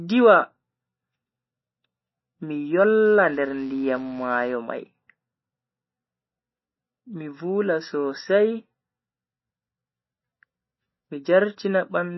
diwa mi yolla nder ndiyam mayo mai MI vula sosai mi jartina bandu